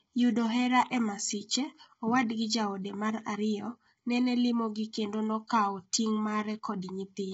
Yudo hera e masiche, owadgi jaode mar ariyo nene limogi kendo nokawo ting' mare kod nyithinde.